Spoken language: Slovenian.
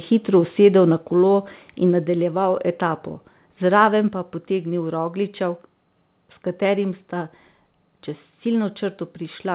hitro usedel na kolo in nadaljeval etapo, zraven pa potegnil Rogliča, s katerim sta čez ciljno črto prišla